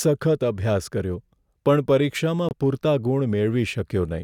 સખત અભ્યાસ કર્યો પણ પરીક્ષામાં પૂરતા ગુણ મેળવી શક્યો નહીં.